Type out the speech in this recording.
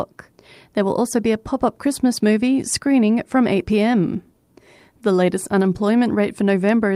There will also be a pop up Christmas movie screening from 8 pm. The latest unemployment rate for November